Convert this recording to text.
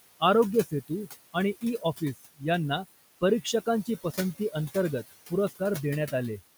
आरोग्यसेतु आणि ईऑफिस यांना परीक्षकांची पसंती अंतर्गत पुरस्कार देण्यात आले.